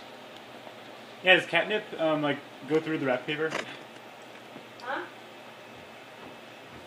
Yeah, does catnip um, like go through the wrap paper? Huh?